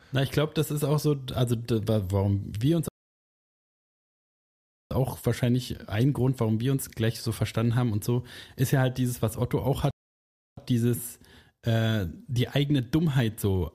Na, ich glaube, das ist auch so, also warum wir uns auch wahrscheinlich ein Grund, warum wir uns gleich so verstanden haben und so, ist ja halt dieses, was Otto auch hat, dieses äh, die eigene Dummheit so